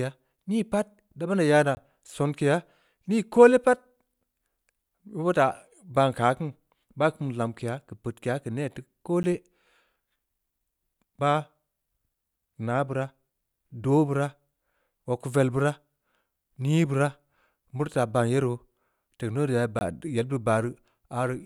nii pat da ya naa sonkeya, nii koole ppat, beu teui taa baan keu aah rii kini, baa kum lamkeya, keu peudkeya, keu neh taa koole, bah, nah beura, doh beura, odkuvel beuraa, nii beuraa. meurii taa baan ye roo, technology ya yel beurii baa rii, aah rii